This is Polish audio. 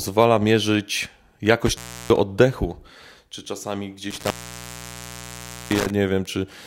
pozwala mierzyć jakość oddechu. Czy czasami gdzieś nie wiem, czy,